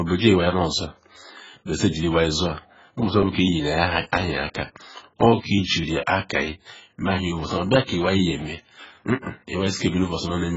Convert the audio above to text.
beji iwai nu osua be bejila iwaa sua ovu oso nu onu buke eyinu ewhi aka obuka jirikayi ne owu oso nu onu obia ke iwai yeme hehen iwai suko emele ovuoso nu ome